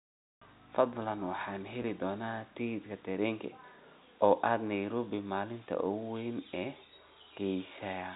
Fadlan, waxaan heli doonaa tigidh tareen oo aad Nairobi maalinta ugu weyn ee geesiyaasha